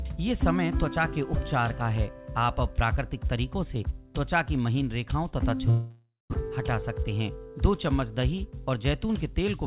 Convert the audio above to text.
ये समय त्वचा के उपचार का है आप अब प्राकृतिक तरीकों से त्वचा की महीन रेखाओं तथा झुर्रियों हटा सकते हैं दो चम्मच दही और जैतून के तेल को